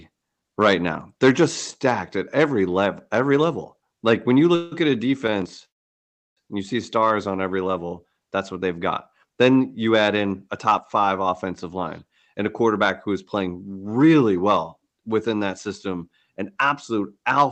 right now. They're just stacked at every level. Every level. Like when you look at a defense and you see stars on every level, that's what they've got. Then you add in a top five offensive line and a quarterback who is playing really well within that system, an absolute